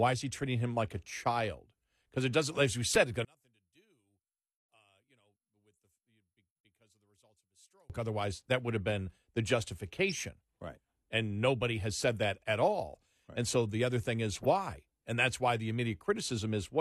Why is he treating him like a child? Because it doesn't, as we said, it's got nothing to do, uh, you know, with the because of the results of his stroke. Otherwise, that would have been the justification and nobody has said that at all. Right. And so the other thing is why, and that's why the immediate criticism is, what